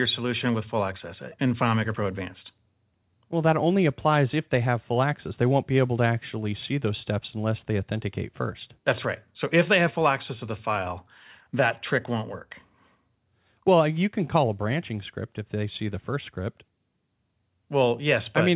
your solution with full access uh, in FileMaker Pro Advanced. Well, that only applies if they have full access. They won't be able to actually see those steps unless they authenticate first. That's right. So if they have full access to the file, that trick won't work. Well, you can call a branching script if they see the first script. Well, yes, but I mean